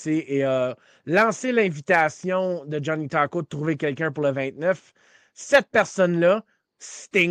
et a lancé l'invitation de Johnny Taco de trouver quelqu'un pour le 29. Cette personne-là, Stingray